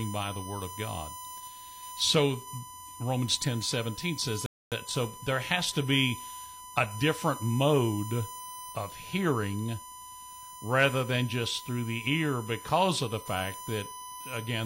by the word of god so Romans 10 17 says that. So there has to be a different mode of hearing rather than just through the ear because of the fact that, again,